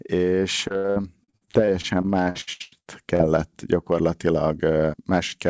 És teljesen mást kellett gyakorlatilag, más